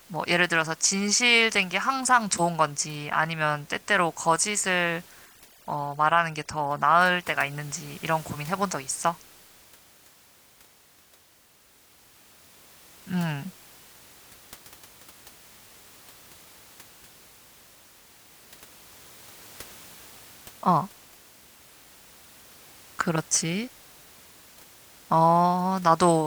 뭐, 예를 들어서 진실된 게 항상 좋은 건지, 아니면 때때로 거짓을, 어, 말하는 게 더 나을 때가 있는지, 이런 고민 해본 적 있어? 응, 어, 그렇지. 어, 나도